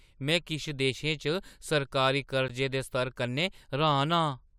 में किश देशें च सरकारी कर्जे दे स्तर कन्नै र्‌हान आं।